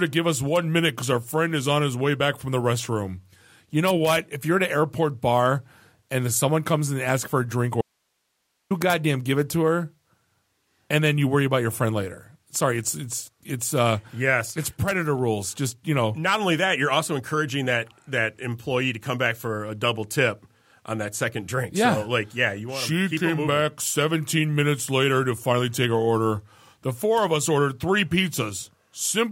her to give us one minute because our friend is on his way back from the restroom. You know what? If you're at an airport bar and someone comes in and asks for a drink you goddamn give it to her, and then you worry about your friend later. Sorry, it's it's it's uh yes, it's predator rules. Just you know, Not only that, you're also encouraging that that employee to come back for a double tip on that second drink. Yeah. So like, yeah, you want to she keep came back 17 minutes later to finally take her order. The four of us ordered three pizzas. Simple